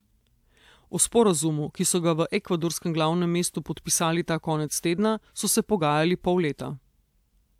O sporazumu, ki so ga v ekvadorskem glavnem mestu podpisali ta konec tedna, so se pogajali pol leta.